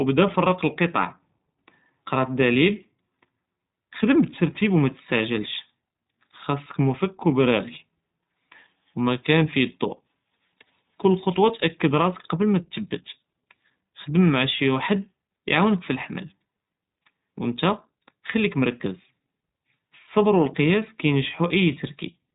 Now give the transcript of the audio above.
וְבּדָא פַרַק אלקְטַע, קַרָא דַאלִיל, חְדַם בּתַרְתִיב, וְמַתְסְתַעְגֵ'לש, חַסְכּ מְפַק וּבְרַאגִ' וּמְקָאן פִיה דוּא', כל חֻצְוָה תַאכֵּד רַאסְכּ קְבַל מַתְתַבַּת, וְחְדַם מַע שִי וַחַד יְעַאווְנְכּ פִלְחַמְל, וְנְתָא כְּלִּיה מוֹרְכַּז, צַבְּר וַאלְקְיַאס כִּינְגְחּוּ אִי תַרְתִיב.